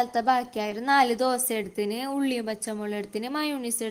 കാലത്തെ ബാക്കിയായിരുന്നു നാല് ദോശ എടുത്തിന് ഉള്ളിയും പച്ചമുളക് എടുത്തിന് മയോണീസ്